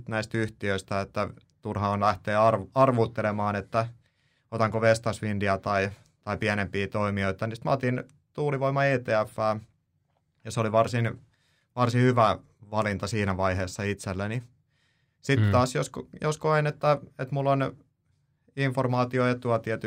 näistä yhtiöistä, että turha on lähteä arv, arvuuttelemaan, että otanko Vestas Windia tai, tai pienempiä toimijoita. Niin mä otin tuulivoima ETF, ja se oli varsin, varsin hyvä valinta siinä vaiheessa itselleni. Sitten mm. taas jos, jos koen, että, että mulla on informaatioetua tietyissä